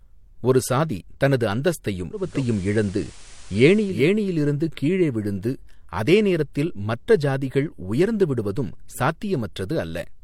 ஒரு சாதி தனது அந்தஸ்தையும், கவுரவத்தையும் இழந்து ஏணியில் இருந்து கீழே விழுந்து அதே நேரத்தில் மற்ற ஜாதிகள் உயர்ந்து விடுவதும் சாத்தியமற்றது அல்ல.